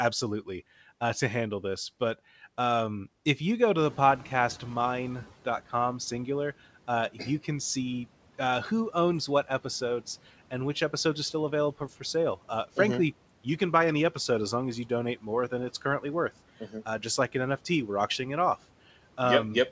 absolutely. Uh, to handle this. But, um, if you go to the podcast mine.com singular, uh, you can see, uh, who owns what episodes and which episodes are still available for sale. Uh, frankly, mm-hmm you can buy any episode as long as you donate more than it's currently worth. Mm-hmm. Uh, just like an NFT, we're auctioning it off. Um, yep,